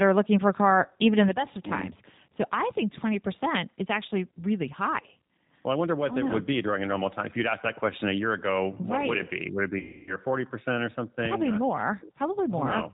are looking for a car, even in the best of mm. times. Mm-hmm. So I think twenty percent is actually really high. Well, I wonder what I that know. would oh. be during a normal time. If you'd asked that question a year ago, right. what would it be? Would it be 40% or something? Probably uh, more, probably more.